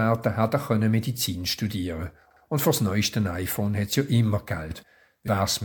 werden, hat er Medizin studieren Und fürs neueste iPhone hat es ja immer Geld. wär's